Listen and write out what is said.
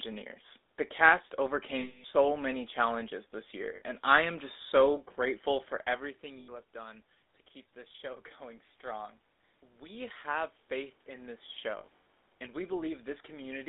Dungeoneers. The cast overcame so many challenges this year, and I am just so grateful for everything you have done to keep this show going strong. We have faith in this show, and we believe this community